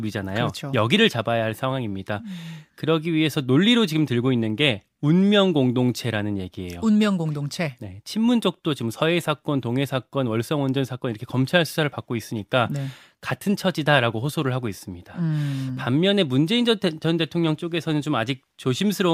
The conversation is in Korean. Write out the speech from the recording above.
그룹이잖아요. 그렇죠. 여기를 잡아야 할 상황입니다. 음. 그러기 위해서 논리로 지금 들고 있는 게 운명 공동체라는 얘기예요. 운명 공동체. 네, 친문족도 지금 서해 사건, 동해 사건, 월성 원전 사건 이렇게 검찰 수사를 받고 있으니까 네. 같은 처지다라고 호소를 하고 있습니다. 음. 반면에 문재인 전 대통령 쪽에서는 좀 아직 조심스러운